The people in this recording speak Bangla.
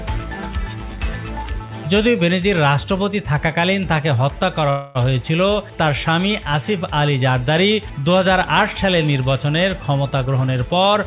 যদিও বেনিজির রাষ্ট্রপতি থাকাকালীন তাকে হত্যা করা হয়েছিল তার স্বামী আসিফ আলী জারদারি দু সালে নির্বাচনের ক্ষমতা গ্রহণের পর